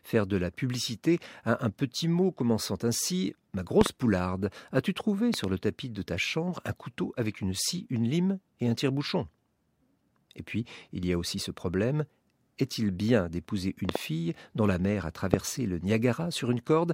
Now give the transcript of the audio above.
faire de la publicité à un petit mot commençant ainsi Ma grosse poularde, as-tu trouvé sur le tapis de ta chambre un couteau avec une scie, une lime et un tire-bouchon Et puis, il y a aussi ce problème est-il bien d'épouser une fille dont la mère a traversé le Niagara sur une corde